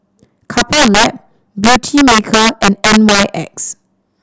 Couple Lab Beautymaker and N Y X